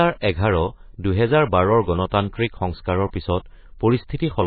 ২০১১-২০১২ৰ গণতান্ত্ৰিক সংস্কাৰৰ পিছত পৰিস্থিতি